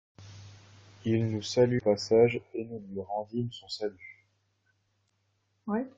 Il nous salua passage, et nous lui rendîmes son salut.